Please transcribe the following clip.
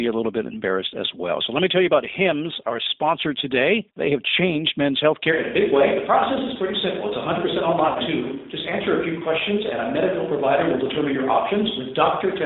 be a little bit embarrassed as well. So let me tell you about HIMS, our sponsor today. They have changed men's healthcare in a big way. The process is pretty simple. It's 100% online too. Just answer a few questions and a medical provider will determine your options with doctor-tested